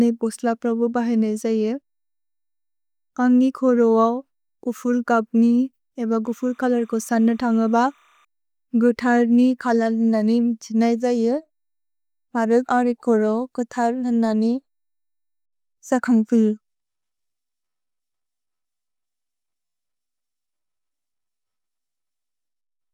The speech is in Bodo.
बुस्ल प्रबो बैने जहिये। अन्गि कोरोऔ, बुफुर्कब् नि एब बुफुर् चोलोर् को सन थन्ग्ब। गुथल् नि चोलोर् ननि म्त्सिनै जहिये। परग् अरे कोरोऔ, गुथल् ननि सखन्ग्फुल्।